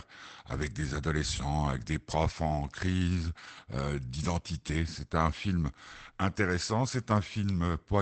avec des adolescents, avec des profs en crise euh, d'identité. C'est un film intéressant, c'est un film